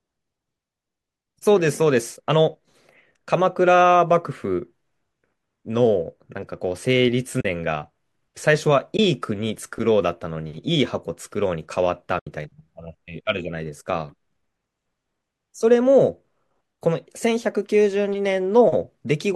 そうです、そうです。あの、鎌倉幕府の、なんかこう、成立年が、最初はいい国作ろうだったのに、いい箱作ろうに変わったみたいな話あるじゃないですか。それも、この1192年の出来